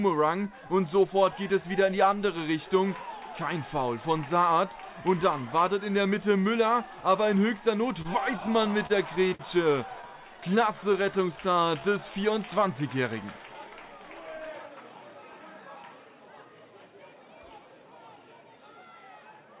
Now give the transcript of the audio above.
Boomerang und sofort geht es wieder in die andere Richtung. Kein Foul von Saad. Und dann wartet in der Mitte Müller. Aber in höchster Not weiß man mit der Grätsche. Klasse Rettungstat des 24-Jährigen.